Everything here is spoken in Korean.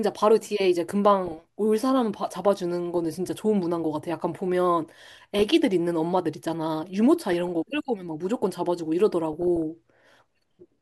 진짜 바로 뒤에 이제 금방 올 사람 바- 잡아주는 거는 진짜 좋은 문화인 것 같아. 약간 보면 애기들 있는 엄마들 있잖아. 유모차 이런 거 끌고 오면 막 무조건 잡아주고 이러더라고.